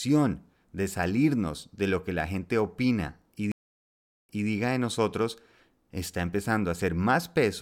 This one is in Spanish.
opción de salirnos de lo que la gente opina y diga de nosotros está empezando a hacer más peso